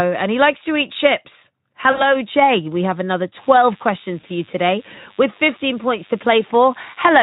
and he likes to eat chips. Hello, Jay. We have another 12 questions for you today with 15 points to play for. Hello,